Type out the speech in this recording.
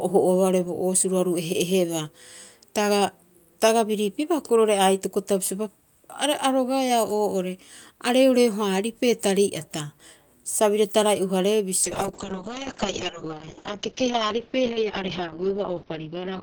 ho'oho'oabaa oo'ore bo oosuru aru ehe'ehebaa. Ta aga, ta aga biriipibaa hioko'i roo'ore aitoko. Ta bisiobaa, a rogaea o oo'ore a reoreo- haaripee tari'ata, sa bira tarai'o- hareeu bisio a uka rogaea kai a rogaea. A keke- haaripee haia are- haa'ueuba ooparibaara